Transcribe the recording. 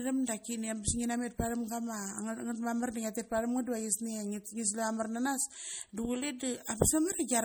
dak chini angebes ngi namet paramngama ngit mamar diva chisnia ngi slamar nanas de chule de angebes mamar